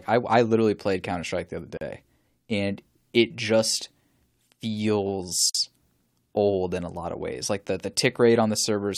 I, I literally played Counter Strike the other day, and it just feels old in a lot of ways. Like the the tick rate on the servers